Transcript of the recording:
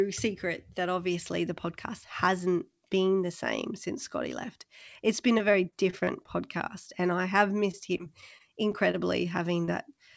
secret that obviously the podcast hasn't been the same since Scotty left. It's been a very different podcast, and I have missed him incredibly having that.